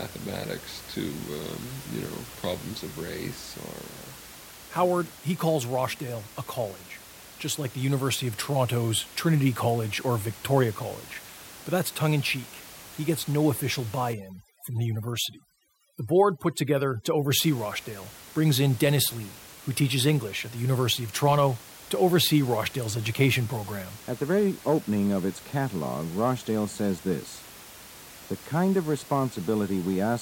mathematics to, um, you know, problems of race or. Uh, Howard, he calls Rochdale a college, just like the University of Toronto's Trinity College or Victoria College. But that's tongue in cheek. He gets no official buy in from the university. The board put together to oversee Rochdale brings in Dennis Lee, who teaches English at the University of Toronto to oversee Rochdale's education program. At the very opening of its catalog, Rochdale says this the kind of responsibility we ask